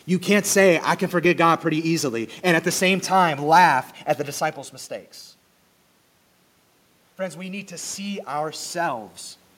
You can't say, I can forget God pretty easily, and at the same time laugh at the disciples' mistakes. Friends, we need to see ourselves